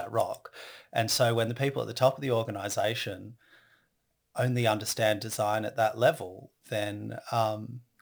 that rock. And so when the people at the top of the organization only understand design at that level, then um,